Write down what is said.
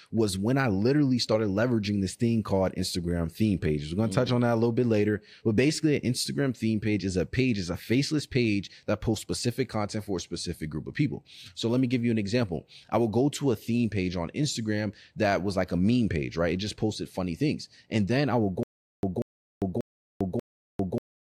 was when I literally started leveraging this thing called Instagram theme pages. We're going to touch mm. on that a little bit later, but basically, an Instagram theme page is a page, is a faceless page that posts specific content for a specific group of people. So let me give you an example. I will go to a theme page on Instagram that was like a meme page, right? It just posted funny things, and then I will go